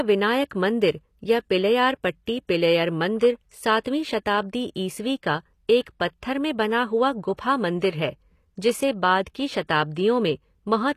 विनायक मंदिर या पिल्लईयारपट्टी पिल्लैयर मंदिर सातवीं शताब्दी ईस्वी का एक पत्थर में बना हुआ गुफा मंदिर है, जिसे बाद की शताब्दियों में